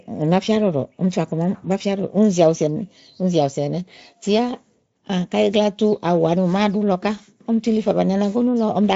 ù fía ɖɔ̀ɖɔ̀, ún zi aɖu si ɛnɛ́. Tèyá káyi ì gagla tu àwù àni màa à máa ɖu lɔ ká ɔm tu li fà bàni anagónú lɔ ɖàa